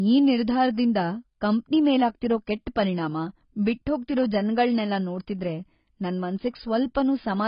ಈ ನಿರ್ಧಾರ್‌ದಿಂದ ಕಂಪ್ನಿ ಮೇಲಾಗ್ತಿರೋ ಕೆಟ್ಟ್ ಪರಿಣಾಮ, ಬಿಟ್ಹೋಗ್ತಿರೋ ಜನಗಳ್ನೆಲ್ಲ ನೋಡ್ತಿದ್ರೆ ನನ್‌ ಮನ್ಸಿಗ್‌ ಸ್ವಲ್ಪನೂ